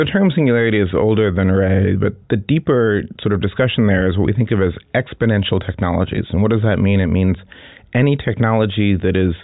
term singularity is older than Ray, but the deeper sort of discussion there is what we think of as exponential technologies. And what does that mean? It means any technology that is